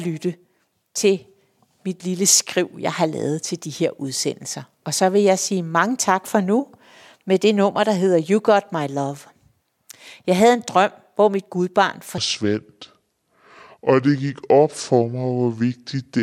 lytte til mit lille skriv, jeg har lavet til de her udsendelser. Og så vil jeg sige mange tak for nu med det nummer, der hedder You Got My Love. Jeg havde en drøm, hvor mit gudbarn forsvandt. Og det gik op for mig, hvor vigtigt det